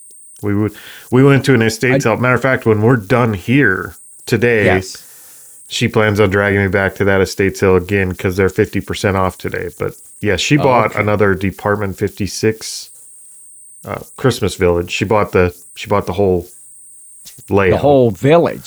We would we went to an estate sale. Matter of fact, when we're done here today, yes. she plans on dragging me back to that estate sale again because they're fifty percent off today. But yeah, she oh, bought okay. another Department Fifty Six uh, Christmas village. She bought the she bought the whole the whole village.